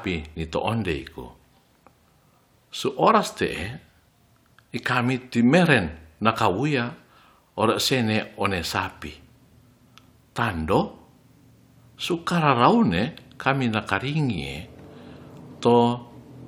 sapi tu ondeiku suoras te'e ikami tumeren nakawuya ore se'ne ore'sapi tando sukararaune kami nakaringie to'